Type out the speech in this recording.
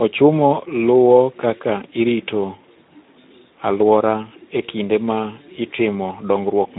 Ochumo luwo kaka irito alwora e kinde ma itimo dongruok